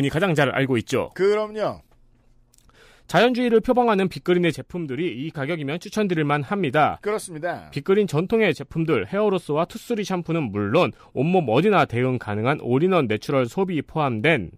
가장 잘 알고 있죠. 그럼요. 자연주의를 표방하는 빅그린의 제품들이 이 가격이면 추천드릴만 합니다. 그렇습니다. 빅그린 전통의 제품들 헤어로스와 투쓰리 샴푸는 물론 온몸 어디나 대응 가능한 올인원 내추럴 소비 포함된